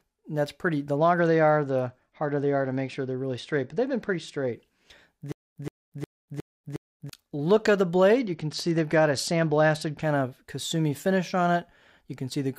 that's pretty. The longer they are, the harder they are to make sure they're really straight, but they've been pretty straight. The look of the blade, you can see they've got a sandblasted kind of Kasumi finish on it. You can see the